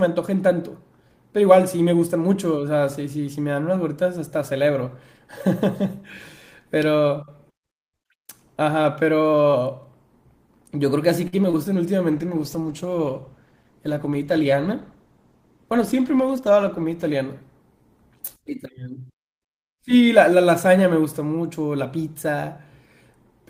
me antojen tanto. Pero igual sí me gustan mucho. O sea, sí, sí, si me dan unas gorditas hasta celebro. Pero Ajá, pero yo creo que así que me gustan últimamente, me gusta mucho la comida italiana. Bueno, siempre me ha gustado la comida italiana. Italiana. Sí, la, la lasaña me gusta mucho, la pizza,